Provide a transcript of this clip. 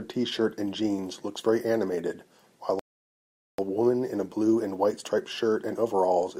tshirt and jeans looks very animated while a woman in a blue and white striped shirt and overalls